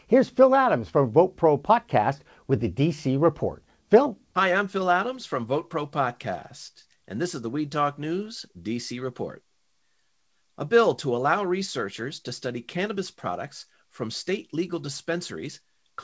here's Phil Adams from Vote Pro Podcast with the DC report. Phil? Hi, I'm Phil Adams from Vote Pro Podcast, and this is the Weed Talk News DC report. A bill to allow researchers to study cannabis products from state legal dispensaries